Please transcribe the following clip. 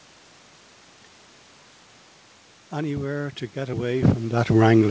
Anywhere to get away from that wrangling.